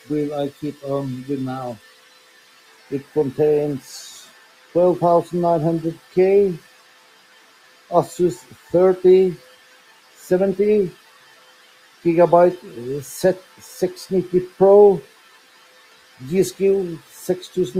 build I keep on with now. It contains 12,900K, Asus 30, 70, Gigabyte Set 690 Pro, G.Skill 6400,